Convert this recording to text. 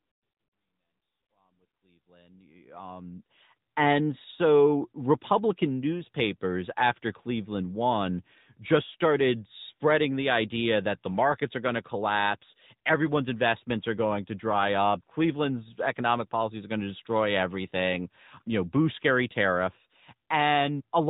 disagreements um, with Cleveland. Um, and so Republican newspapers, after Cleveland won, just started spreading the idea that the markets are going to collapse, everyone's investments are going to dry up, Cleveland's economic policies are going to destroy everything, you know, boo scary tariff. And a